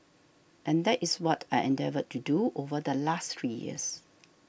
and that is what I endeavoured to do over the last three years